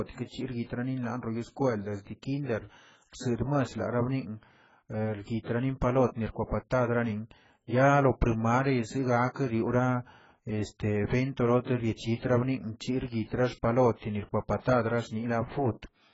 kke ritrani lanronyos kwel delde kinder bsed mas larabnin, ergatrinin palot nirkwa patadranin, ya lo primari zigakə rioꞌra bentoloche xchelit bniꞌn che rguitxa xpalote nirkwapatad rallnirab fut,